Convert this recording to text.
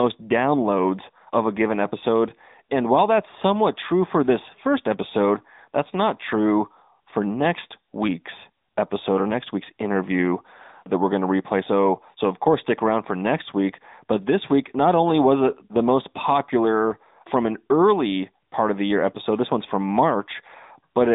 most downloads of a given episode. And while that's somewhat true for this first episode, that's not true for next week's episode or next week's interview that we're going to replay. So, so of course, stick around for next week. But this week, not only was it the most popular from an early part of the year episode, this one's from March, but